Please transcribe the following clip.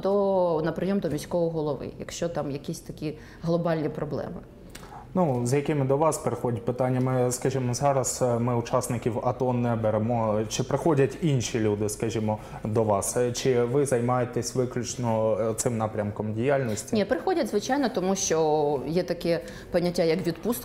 до на прийом до міського голови, якщо там якісь такі глобальні проблеми. Ну, з якими до вас приходять питання, ми скажімо, зараз е, ми учасників АТО не беремо. Чи приходять інші люди, скажімо, до вас? Е, чи ви займаєтесь виключно е, цим напрямком діяльності? Ні, приходять звичайно, тому що є таке поняття, як відпустка